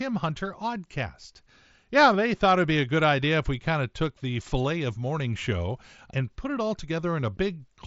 Tim Hunter Oddcast. Yeah, they thought it'd be a good idea if we kind of took the filet of morning show and put it all together in a big